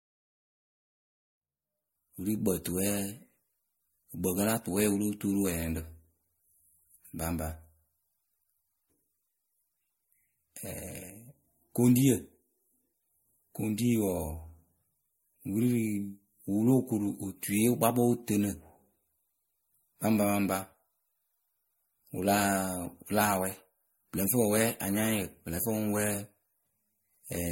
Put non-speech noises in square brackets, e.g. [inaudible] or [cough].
Kɨto kpǝǝtʊwɛɛ wɔɔ, wǝ ri kpǝǝtʊwɛɛ ǝkpǝǝkǝ la tʊwɛɛ wǝ lóo toolu wɛlɛŋrǝ baŋpa. [hesitation] koŋɖiyǝ koŋɖiyǝ wɔɔ, wǝ ri rǝ wǝ wǝ lóo koru otuye wǝkpakpǝ wǝ tɨnɨ baŋpa baŋpa wǝ láa wɛ. Pǝ lɨŋ fɨ pɨ wɛ anyaŋyǝ. Pɨ lǝ́ǝ fɨ pɨ ŋ wɛ